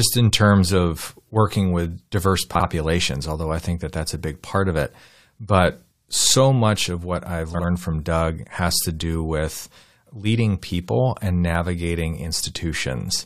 just in terms of working with diverse populations, although I think that that's a big part of it, but so much of what I've learned from Doug has to do with leading people and navigating institutions